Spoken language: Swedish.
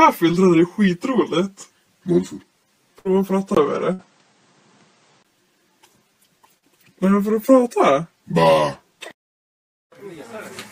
här filtret är skitroligt. Mm. Prova att prata över det. men varför att prata? Bah.